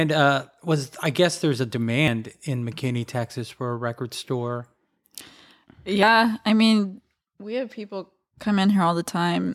uh, was I guess there's a demand in McKinney, Texas, for a record store. Yeah, I mean, we have people come in here all the time.